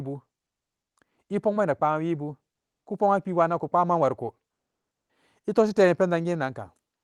epokman neekpa wibu ku pokman wikutapaman wariko etoshitem epen janginnankaan